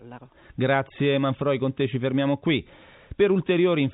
dollaro. Grazie Manfroi, con te ci fermiamo qui. Per ulteriori